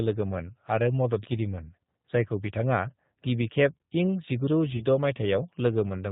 लोगोमोन आरो मददगिरिमोन, जायखौ बिथाङा गिबिखेब इं 1916 माइथायाव लोगो